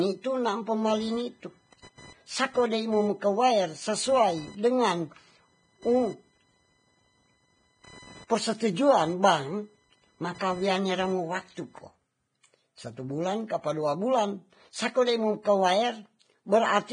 ni'tu nampo'malini tu sakode momukawa'ei sesurai dengan uh persetujuan bang makawiyange ramu'u waktu ko satu bulan kapa dua bulan sakodei mukawayer berarti